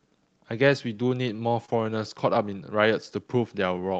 I guess we do need more foreigners caught up in riots to prove their worth